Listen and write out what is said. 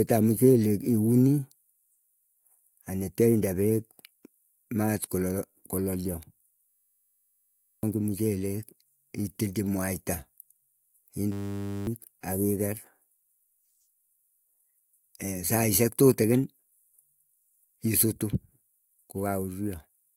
ap muchelek iuni anyatia inde peek maat kolalyo. Akirongchi muchelek itilchi mwait, inde akiker. saisyek tutikin isutu kokakoruryo.